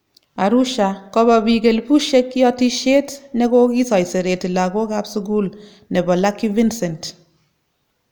Arusha:Kopa peek elibushek yotishet neko kisoiserete lagok kap sukul nebo Lucky Vincent